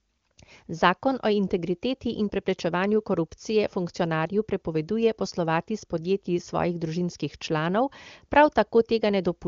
Zakon o integriteti in preprečevanju korupcije funkcionarju prepoveduje poslovati s podjetji svojih družinskih članov, prav tako tega ne